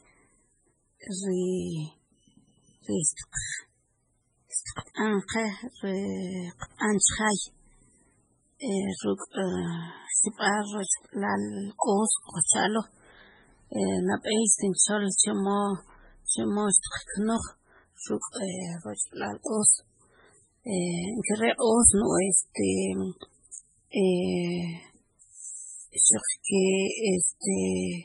ri xtqb'an qe ri qb'an chjaay e ruk' xib'al rochb'laal q'oos kujchalo' nab'ey tinchol chemo chemo xtqknuuj ruk' rochb'laal q'oos nkare' q'oos no este xuq ke este